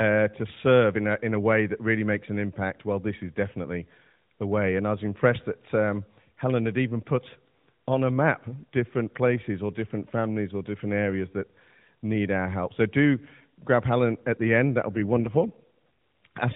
uh, to serve in a, in a way that really makes an impact? Well, this is definitely a way. And I was impressed that um, Helen had even put on a map different places or different families or different areas that need our help. So do grab Helen at the end, that'll be wonderful ask